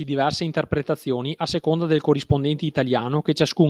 diverse interpretazioni a seconda del corrispondente italiano che ciascun